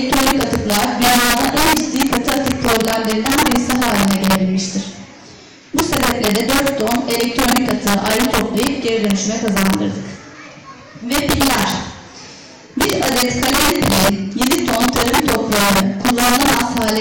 elektronik atıklar dünyada en ciddi katı atık problemlerinden birisi haline gelebilmiştir. Bu sebeple de 4 ton elektronik atığı ayrı toplayıp geri dönüşüme kazandırdık. Ve piller. Bir adet kalem pilin ton tarım toprağını kullanılamaz hale